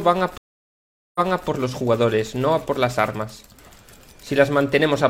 van a por los jugadores, no a por las armas. Si las mantenemos